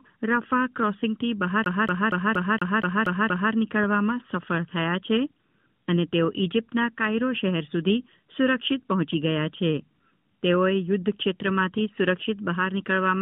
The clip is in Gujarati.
રફા ક્રોસિંગથી બહાર નીકળવામાં સફળ થયા છે અને તેઓ ઇજિપ્તના કાયરો શહેર સુધી સુરક્ષિત પહોંચી ગયા છે તેઓએ યુદ્ધ ક્ષેત્રમાંથી સુરક્ષિત બહાર નીકળવામાં